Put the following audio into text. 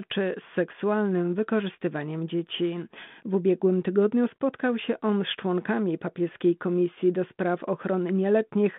walczy z seksualnym wykorzystywaniem dzieci. W ubiegłym tygodniu spotkał się on z członkami papieskiej komisji Komisji do Spraw Ochrony Nieletnich,